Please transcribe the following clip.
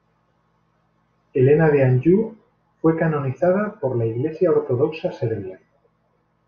Helena de Anjou fue canonizada por la Iglesia ortodoxa serbia.